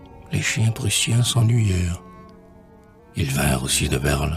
les chiens prussiens s'ennuyèrent. Ils vinrent aussi de Berlin.